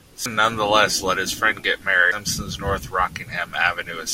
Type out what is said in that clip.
Simpson nonetheless let his friend get married Simpson's North Rockingham Avenue